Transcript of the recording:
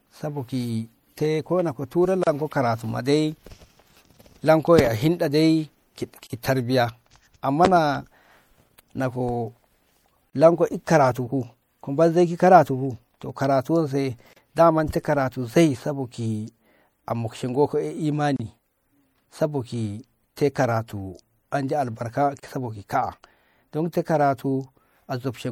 saboki te na nanko karatu de lanko la inɗa de ki tarbiya amma na lanko ikko in karatu ko ku nbazzagi karatu ko to karatu wan zei dama to karatu zei isa bo ki a mokshi ngoko e imani saboki te karatu andi albarka saboki ka dom ta karatu a zobshe